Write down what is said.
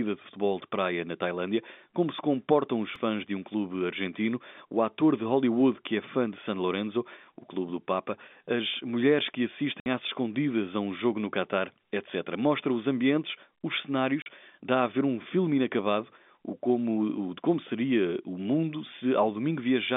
de futebol de praia na Tailândia, como se comportam os fãs de um clube argentino, o ator de Hollywood que é fã de San Lorenzo, o clube do Papa, as mulheres que assistem às escondidas a um jogo no Catar, etc. Mostra os ambientes, os cenários, dá a ver um filme inacabado o como, o, de como seria o mundo se ao domingo viajássemos